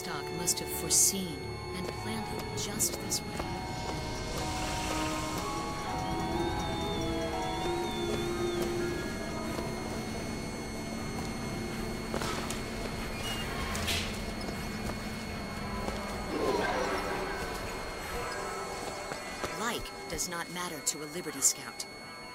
Liberty Scout.